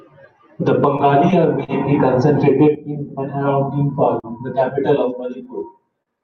The Pangali are mainly concentrated in and around Imphal, the capital of Manipur.